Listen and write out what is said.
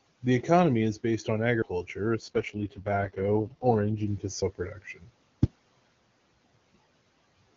The economy is based on agriculture, especially tobacco, orange and cassava production.